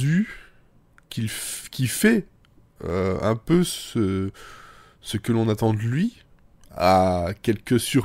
qui, qui fait euh, un peu ce, ce que l'on attend de lui, à quelques